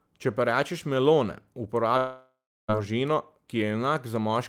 Če pa rečeš melone, uporabiš množino, ki je enak za moški